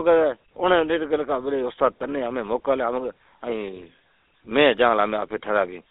اوڑین نیٹھ ایون کیلی تہ استاد ہمین تنین موکل ہے۔ ائین مین جا لا ھمین آفی ٹھرا گیئین۔